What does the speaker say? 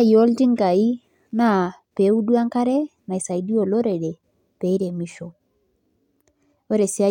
ooltingai naa pee eudu enkare naisaidia olorere pee iremisho ore esiai